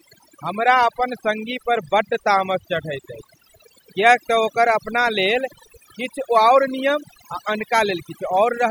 हमरा अपन सङ्गी पर बड़ तामस चढ़ैत अछि किएक तँ ओकर अपनालेल किछु आओर नियम आ अनका लेल किछु आओर